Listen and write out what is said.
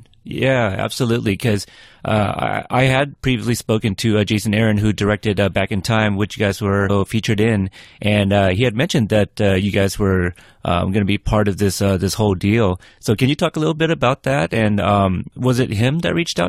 Yeah, absolutely. Because uh, I, I, had previously spoken to uh, Jason Aron, who directed uh, Back in Time, which you guys were also featured in, and uh, he had mentioned that uh, you guys were um, going to be part of this this whole deal. So, can you talk a little bit about that? And um, was it him that reached out